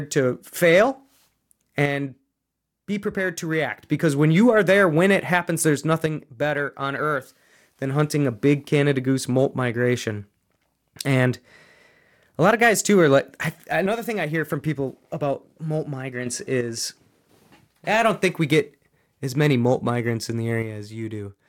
to fail and be prepared to react because when you are there, when it happens, there's nothing better on earth than hunting a big Canada goose molt migration. And a lot of guys too are like I, another thing i hear from people about molt migrants is i don't think we get as many molt migrants in the area as you do